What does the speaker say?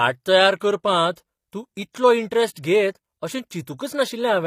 खाट तयार करपांत तूं इतलो इंटरेस्ट घेयत अशें चिंतूकच नाशिल्लें हावें.